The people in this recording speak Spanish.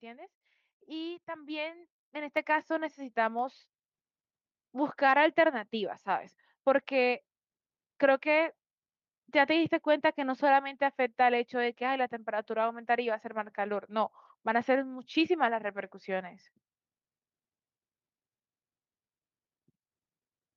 entiendes? Y también en este caso necesitamos buscar alternativas, ¿sabes? Porque creo que ya te diste cuenta que no solamente afecta el hecho de que ay, la temperatura va a aumentar y va a ser más calor, no, van a ser muchísimas las repercusiones.